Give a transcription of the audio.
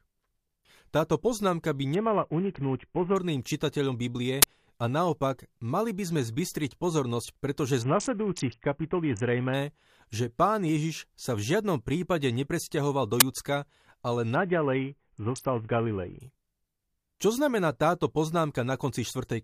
Táto poznámka by nemala uniknúť pozorným čitateľom Biblie a naopak mali by sme zbystriť pozornosť, pretože z nasledujúcich kapitol je zrejmé, že pán Ježiš sa v žiadnom prípade nepresťahoval do Judska ale naďalej zostal v Galilei. Čo znamená táto poznámka na konci 4.